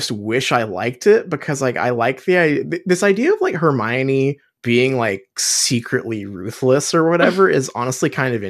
wish i liked it because like i like the I, th- this idea of like hermione being like secretly ruthless or whatever is honestly kind of